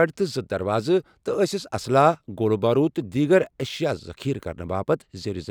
گڑھ تہٕ زٕ دروازٕ تہٕ ٲسِس اسلحہ، گولہ بارود تہٕ دیگر اشیاء ذخیرہ کرنہٕ باپتھ زیر